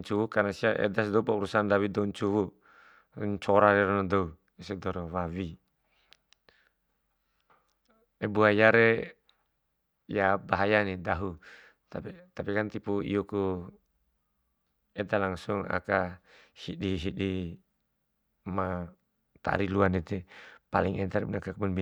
ncuwu karena sia edasi dou baurusan ndawi dou ncuwu, ncora reron dou ese doro, wawi. de buaya re ya bahayani, dahu tapi tapikan tip iuku eda langsung aka hidi hidi ma ta ari lua ndede, paling edere bune aka kebun